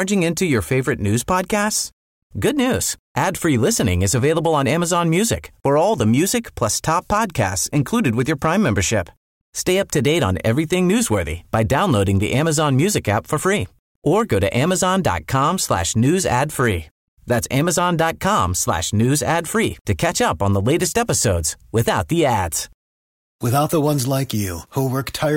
barging into your favorite news podcasts? Good news. Ad-free listening is available on Amazon Music for all the music plus top podcasts included with your Prime membership. Stay up to date on everything newsworthy by downloading the Amazon Music app for free or go to amazon.com slash That's amazon.com slash to catch up on the latest episodes without the ads. Without the ones like you who work